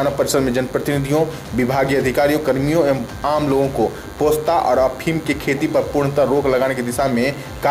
थाना परिसर में जनप्रतिनिधियों विभागीय अधिकारियों कर्मियों एवं आम लोगों को पोस्ता और अफीम की खेती पर पूर्णतः रोक लगाने की दिशा में